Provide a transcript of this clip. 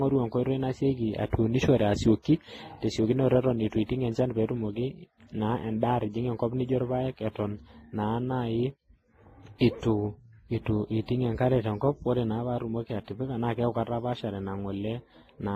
enkoitoi nasioki atuunushore asioki, tesiokunoto itu iiting enchan peetumoki naa endaa atijinga enkop nijo irpaek eton naa nai itu iiting enkare tenkop. Wore naa pee atumoki atipika, naa keaku katapaashare inangole